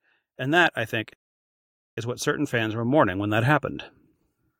And that, I think, is what certain fans were mourning when that happened.